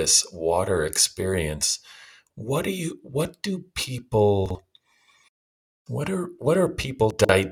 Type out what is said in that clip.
this water experience. What do you? What do people? What are what are people